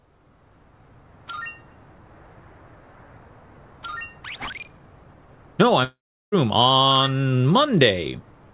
no, I'm room on Monday.